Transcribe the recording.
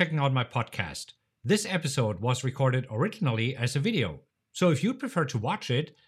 checking out my podcast. This episode was recorded originally as a video, so if you'd prefer to watch it,